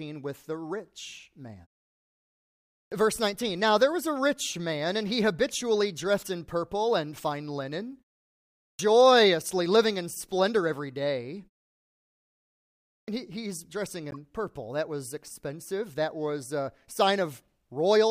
with the rich man. Verse 19 Now there was a rich man, and he habitually dressed in purple and fine linen, joyously living in splendor every day. mean, he, he's dressing in purple. That was expensive. That was a sign of royalty